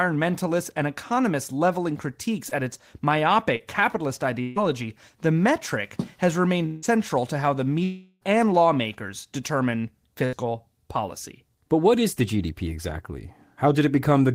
environmentalists, and economists leveling critiques at its myopic capitalist ideology, the metric has remained central to how the media and lawmakers determine fiscal policy. But what is the GDP exactly? How did it become the